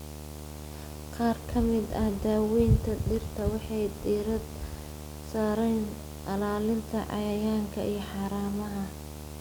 Qaar ka mid ah daawaynta dhirta waxay diiradda saaraan ilaalinta cayayaanka iyo haramaha.